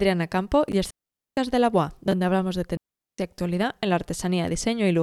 Adriana Campo y este podcast de la BOA, donde hablamos de tendencias y actualidad en la artesanía, diseño y